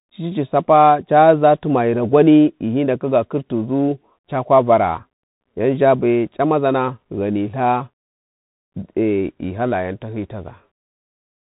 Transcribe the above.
cici ci sapa`a, caza tuma ghi ragwani ghi hi ndaka ga khirtizu ca kwa varaa yan zha be c`amazana ghani ltha ghi hala yan tahyiyi taza.